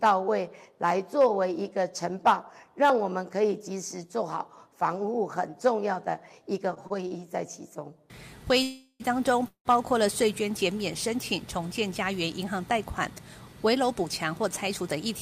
到位，来作为一个晨报，让我们可以及时做好防护，很重要的一个会议在其中。会议当中包括了税捐减免申请、重建家园、银行贷款。围楼补墙或拆除等议